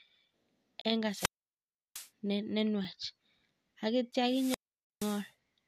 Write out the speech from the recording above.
eng' nenwach akitcha